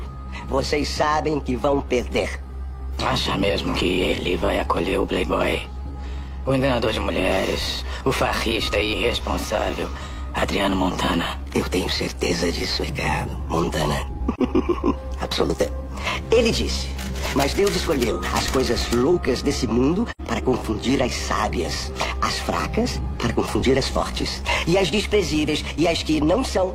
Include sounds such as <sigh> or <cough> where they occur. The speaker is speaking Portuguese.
Vocês sabem que vão perder. Acha mesmo que ele vai acolher o Playboy? O enganador de mulheres, o farrista e irresponsável, Adriano Montana. Eu tenho certeza disso, Ricardo. Montana. <laughs> Absoluta. Ele disse mas Deus escolheu as coisas loucas desse mundo para confundir as sábias, as fracas para confundir as fortes, e as desprezíveis e as que não são